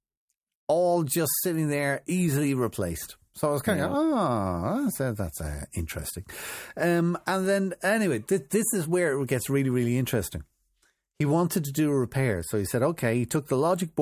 All just sitting there, easily replaced. So I was kind of, yeah. oh, that's, that's uh, interesting. Um, and then, anyway, th- this is where it gets really, really interesting. He wanted to do a repair. So he said, okay, he took the logic